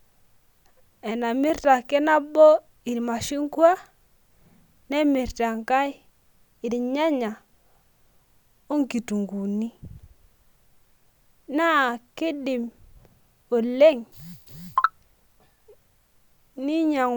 enamirta ake nabo ilmashungua nemirta enkae, irnyanya onkitunkuuni. naa kidim oleng ninyiang'u